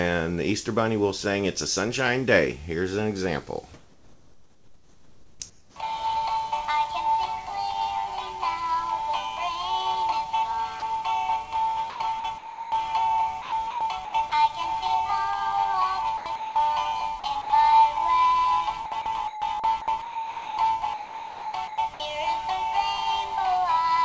And the Easter Bunny will sing It's a Sunshine Day. Here's an example.